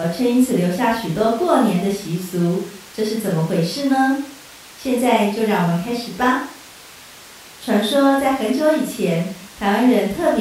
却因此留下许多过年的习俗，这是怎么回事呢？现在就让我们开始吧。传说在很久以前，台湾人特别